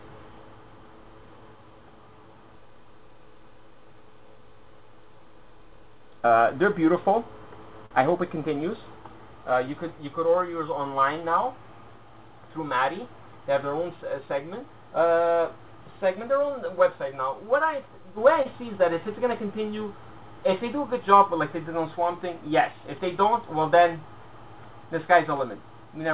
Uh, they're beautiful. I hope it continues. Uh, you could you could order yours online now through Mattel. They have their own uh, segment uh, segment, their own website now. What I the way I see is that if it's gonna continue, if they do a good job, but like they did on Swamp Thing, yes. If they don't, well then, the sky's the limit. We never